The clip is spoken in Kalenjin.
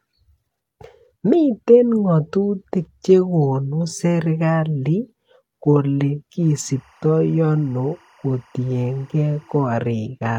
miten ngatutik chekonu serikali kolekisuptoi ano kotienge korik